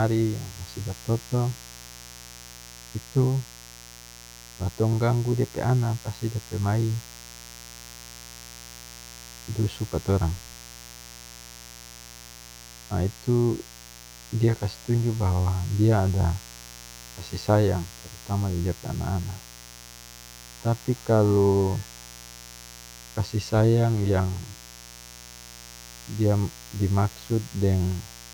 yang masih batoto itu la tong ganggu dia pe ana pasti dia pe mai dusu pa torang ah itu dia kas tunju bahwa dia ada kasih sayang terutama di dia pe ana ana tapi kalu kasih sayang dimaksud deng